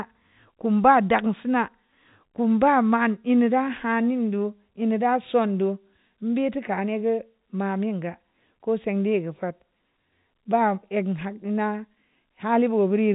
kum ba da'ak sinna kum ba man e’ niirə hanin du’ lu ra sondo’ mbe’ tuka ne’ gə ma min ga ko'o se'nde’ gə pa'at ba'ek hanna hali bo'o’ buri